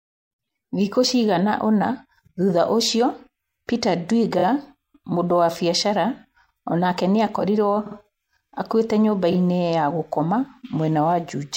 Thikũ cigana ũna thutha ũcio, Peter Ndwiga, mũndũ wa biacara, o nake nĩ akorirũo akuĩte nyũmba-inĩ ya gũkoma mwena wa Juja.